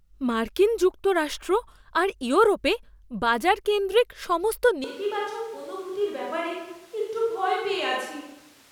মার্কিন যুক্তরাষ্ট্র আর ইউরোপে বাজারকেন্দ্রিক সমস্ত নেতিবাচক অনুভূতির ব্যাপারে একটু ভয় পেয়ে আছি।